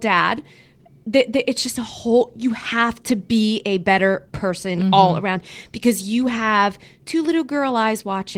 dad th- th- it's just a whole you have to be a better person mm-hmm. all around because you have two little girl eyes watching